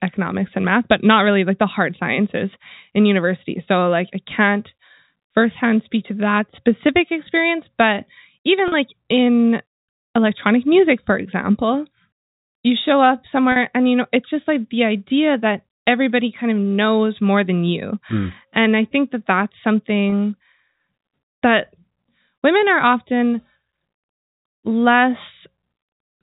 economics and math, but not really like the hard sciences in university. So like I can't firsthand speak to that specific experience, but even like in electronic music, for example, you show up somewhere and you know it's just like the idea that everybody kind of knows more than you. Mm. And I think that that's something that women are often less